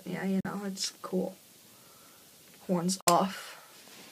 Yeah, you know, it's cool. Horns off.